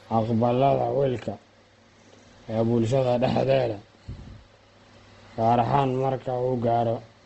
aqbalaadda wiilka ee bulshada dhexdeeda, gaar ahaan marka uu gaaro